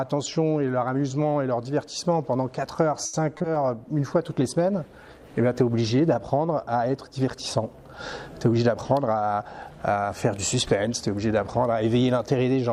attention et leur amusement et leur divertissement pendant 4 heures, 5 heures, une fois toutes les semaines, eh ben, tu es obligé d'apprendre à être divertissant. Tu es obligé d'apprendre à, à, faire du suspense, tu es obligé d'apprendre à éveiller l'intérêt des gens,